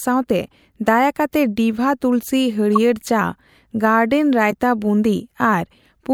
ᱥᱟᱣᱛᱮ, ᱫᱟᱭᱟᱠᱟᱛᱮ ᱰᱤᱵᱷᱟ ᱛᱩᱞᱥᱤ ᱦᱟᱹᱲᱭᱟᱹᱨ ᱪᱟ, ᱜᱟᱨᱰᱮᱱ ᱨᱟᱭᱛᱟ ᱵᱩᱱᱫᱤ ᱟᱨ